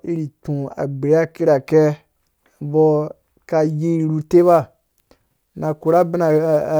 iri ikpu agbei akirakɛ mbɔ ka yere ru teba na korha abina